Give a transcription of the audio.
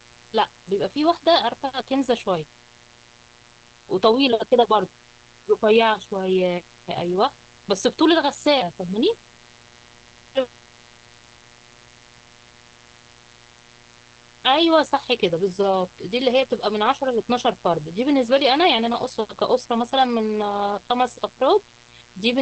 لا بيبقى في واحده عارفه كنزه شويه وطويله كده برضه رفيعه شويه ايوه بس بطول الغساله فاهماني ايوه صح كده بالظبط دي اللي هي بتبقى من 10 ل 12 فرد دي بالنسبه لي انا يعني انا اسره كاسره مثلا من آه، خمس افراد دي